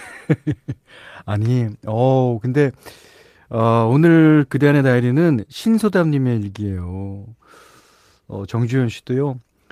아니, 어, 근데, 어, 오늘 그대안의 다이리는 신소담님의 일기예요. 어, 정주현 씨도요.